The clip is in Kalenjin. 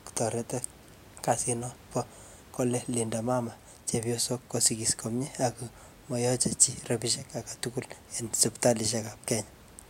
torete kasit nobo Linda Mama chepyosok kosigis komyee, ako mayaje chi rabisiek age tugul eng siptalishekab Kenya.